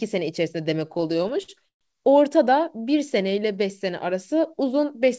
sene içerisinde demek oluyormuş. Ortada bir sene ile beş sene arası uzun beş